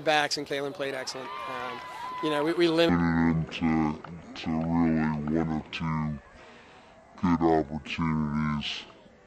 backs and Kalen played excellent. Um, you know, we, we limited him to, to really one or two good opportunities.